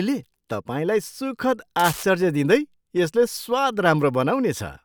तपाईँलाई सुखद आश्चर्य दिँदै यसले स्वाद राम्रो बनाउनेछ।